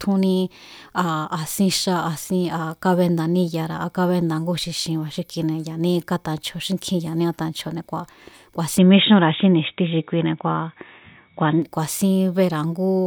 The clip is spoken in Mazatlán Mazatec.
titjúnní a a sín xá a sín a kábénda ní'yara̱ a kábenda ngú xi xi̱inba̱ xi kine̱ ya̱ní kátanchjo̱o̱ xínkji ya̱ní kátanchjo̱o̱ne̱, ku̱a̱sin míxúnra̱a xí ni̱xtine̱ kua̱ ku̱a̱sín béra̱a ngú